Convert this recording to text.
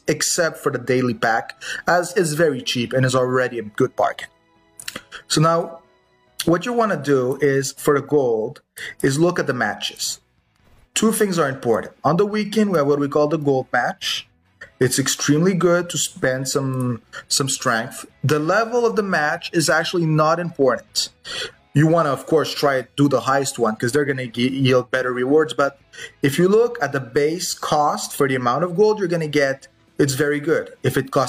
except for the daily pack, as it's very cheap and is already a good bargain. So now, what you want to do is, for the gold, is look at the matches. Two things are important. On the weekend, we have what we call the gold match. It's extremely good to spend some some strength. The level of the match is actually not important you want to of course try do the highest one because they're going to yield better rewards but if you look at the base cost for the amount of gold you're going to get it's very good if it costs